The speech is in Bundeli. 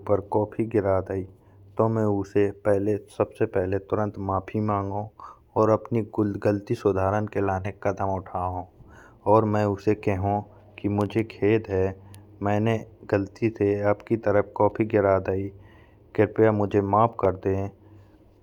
ऊपर कॉफी गिरा दई। तो मैं उसे सबसे पहले माफी माँगौँ और मैं अपनी गलती सुधारन के लाने कदम उठाओं और मैं उसे कएओ कि मुझे खेद है। कि मैनें गलती से आपके तरफ कॉफी गिरा दई कृपया मुझे माफ कर दे।